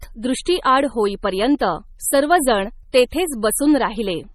दृष्टिआड होईपर्यंत सर्वजण तेथेच बसून राहिले.